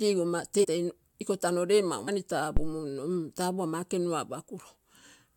Ligoma tete iko tanore mau mani tapumunno mm tapuu ama ekenua apaguro